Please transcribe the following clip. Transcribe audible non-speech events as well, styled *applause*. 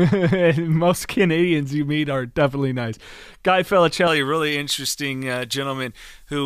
*laughs* Most Canadians you meet are definitely nice. Guy Felicella, really interesting uh, gentleman who